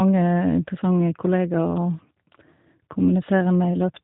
Mange interessante kolleger å kommunisere med i løpet